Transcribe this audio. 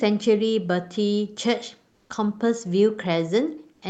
Sanctuary Brethren Church Compassvale Crescent